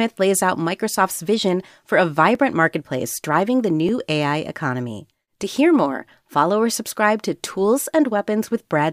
Smith lays out Microsoft's vision for a vibrant marketplace driving the new AI economy. To hear more, follow or subscribe to Tools and Weapons with Brad